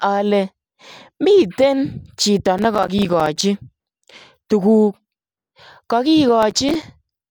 ale miten chitoo nekagigochi tuguuk, kagigochii